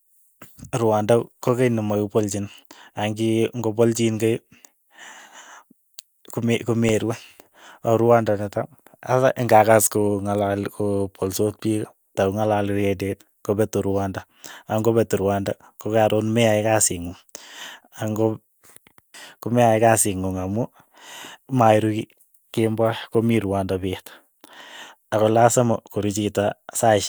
Rwondo ko kei ne makipolchin, angi koplchin kei, kome kome rue, ako rwondot nitok, sasa ng'akas ko ng'alali ko polsoot piik nda ko ng'alali rediot, ko pete rwondo, ak ng'opet rwondo, ko karon meyae kasi ng'ung, ang'o komeyae kasit ng'ung amu mairu kemboi komii rwondo peet. ako lasima kuro chito saishek